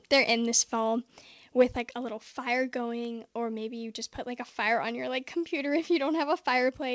They're in this fall with like a little fire going or maybe you just put like a fire on your like computer if you don't have a fireplace,